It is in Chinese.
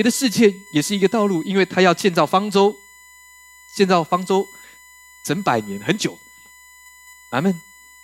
的事件，也是一个道路，因为他要建造方舟，建造方舟，整百年很久。阿门。